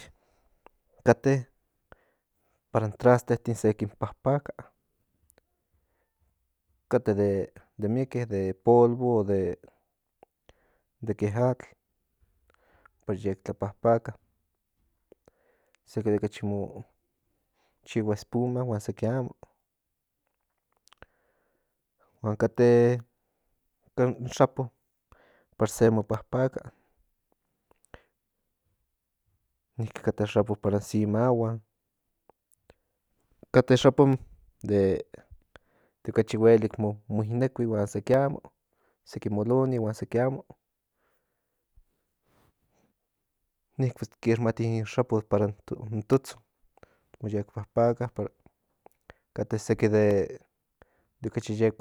kate para in trastetin se kin papaka kate de mieke kate de polvo de ke atl para yek tlapapaka seki de okachi mo chihua esp a huan seki amo huan kate in xapo para se mo papaka niki kate in xapo para se imahuan kate xapo de okachi huelik mo inekui huan seki amo seki moloni seki amo niki yik kixmati in xapo para in totson moyek papaka pará kate seki de okachi yek